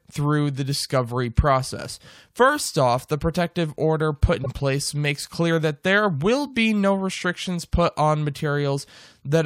through the discovery process. First off, the protective order put in place makes clear that there will be no restrictions put on materials that